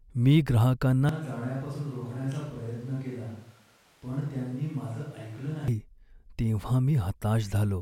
मी ग्राहकांना जाण्यापासून रोखण्याचा प्रयत्न केला, पण त्यांनी माझं ऐकलं नाही तेव्हा मी हताश झालो.